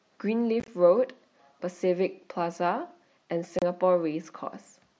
Greenleaf Road Pacific Plaza and Singapore Race Course